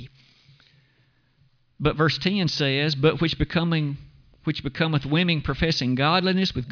But verse 10 says, But which becoming which becometh women professing godliness with